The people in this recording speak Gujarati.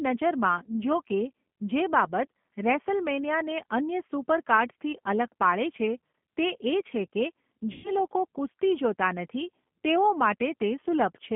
નજરમાં, જોકે, જે બાબત રેસલમેનિયાને અન્ય સુપરકાર્ડ્સથી અલગ પાડે છે તે એ છે કે લોકો કુસ્તી જોતા નથી તેઓ માટે તે સુલભ છે.